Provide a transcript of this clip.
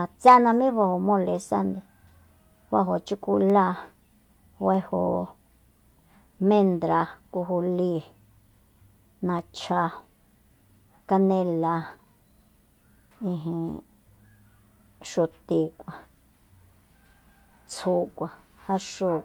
ja tse najmí fajo molesande faijo chukuláa faijo mendra kojolíi nachja kanela ijin xutikua tsjukua jaxúukua